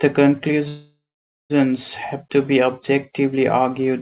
the conclusions have to be objectively argued